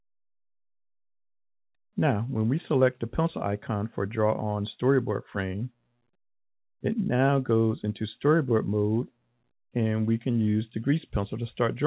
Now, when we select the pencil icon for draw on storyboard frame, it now goes into storyboard mode and we can use the grease pencil to start